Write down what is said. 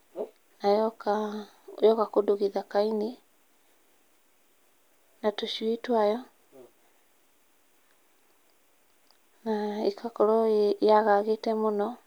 na yoka, yoka kũndũ gĩthaka-inĩ na tũcui twayo na ĩgakorwo yagagĩte mũno.